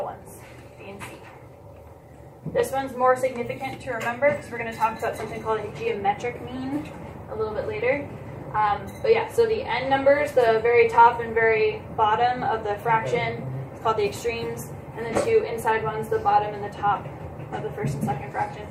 ones, B and C. This one's more significant to remember because we're going to talk about something called a geometric mean a little bit later. Um, but yeah, so the end numbers, the very top and very bottom of the fraction, it's called the extremes, and the two inside ones, the bottom and the top of the first and second fraction,